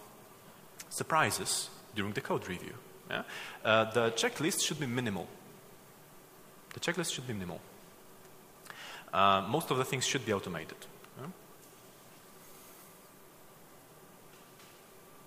surprises during the code review. Yeah? Uh, the checklist should be minimal. The checklist should be minimal. Uh, most of the things should be automated. Yeah?